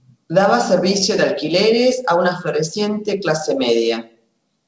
Daba servicio de alquileres a una floreciente clase media.